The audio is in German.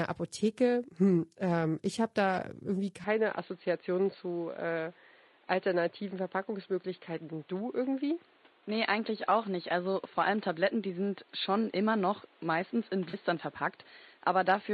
der Apotheke, hm, ähm, ich habe da irgendwie keine Assoziationen zu äh, alternativen Verpackungsmöglichkeiten. Du irgendwie? Nee, eigentlich auch nicht. Also vor allem Tabletten, die sind schon immer noch meistens in Blistern verpackt. Aber dafür,